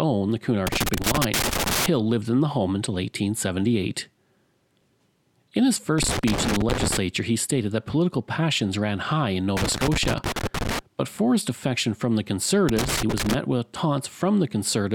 owned the Cunard shipping line. Hill lived in the home until 1878. In his first speech in the legislature, he stated that political passions ran high in Nova Scotia. But for his defection from the Conservatives, he was met with taunts from the Conservatives